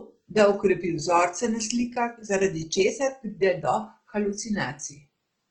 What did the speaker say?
da okrepi vzorce na slikah, zaradi česar pride do halucinacij.